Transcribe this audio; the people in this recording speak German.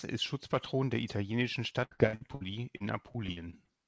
ist Schutzpatron der italienischen Stadt Gallipoli in Apulien.